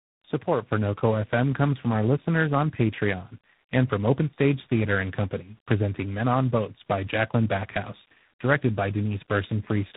Support for NoCo FM comes from our listeners on Patreon and from Open Stage Theater and Company, presenting Men on Boats by Jaclyn Backhaus, directed by Denise Burson Freestone,